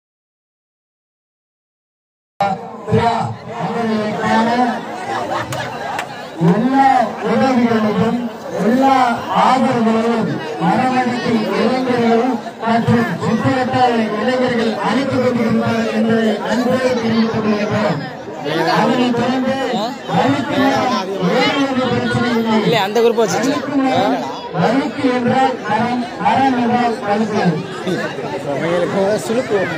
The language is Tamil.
சரியா எல்லா உதவிகளுக்கும் எல்லா ஆதரவுகளும் மரமணிக்கு இளைஞர்களும் மற்றும் சுற்றுவட்டார இளைஞர்கள் அளித்துக் கொண்டிருந்தார் என்பதை அன்பே தெரிவித்துக் கொள்கிறோம் தொடர்ந்து அந்த குரூப் வச்சு வழுக்கு என்றால் சமையலுக்கு சுழுக்கு